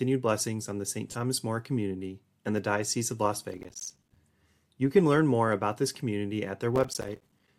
blessings on the St. Thomas More community and the Diocese of Las Vegas. You can learn more about this community at their website,